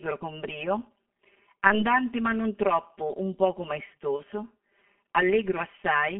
con brio, andante ma non troppo, un poco maestoso, allegro assai,